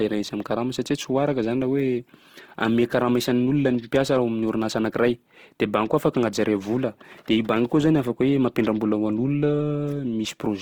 iray izy am'karamany satsia tsy ho araka raha hoe anome karama isan'olona ny mpiasa raha ao amin'ny orinasa anankiray. De banky koa afaka agnajariÃ vola, de banky koa zany afaky hoe mampindram-bola ho an'olona misy projet